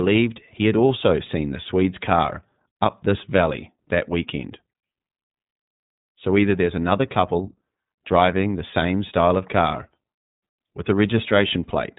believed he had also seen the Swede's car up this valley that weekend. So either there's another couple driving the same style of car, with a registration plate